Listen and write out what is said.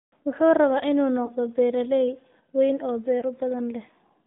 Wuxuu rabaa inuu noqdo beeraley weyn oo beero badan leh.